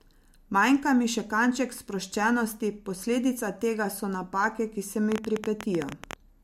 Manjka mi še kanček sproščenosti, posledica tega so napake, ki se mi pripetijo.